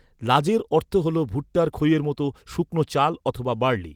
লাজের অর্থ হলো ভুট্টার খইয়ের মতো শুকনো চাল অথবা বার্লি।